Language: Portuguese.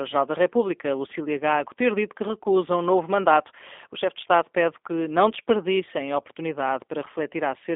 da República, Lucília Gago, ter dito que recusa um novo mandato, o chefe de Estado pede que não desperdicem a oportunidade para refletir acerca